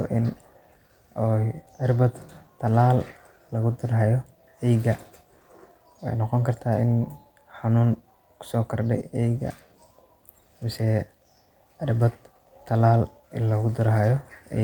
in cirbad talaal lagu durayo eyga, taas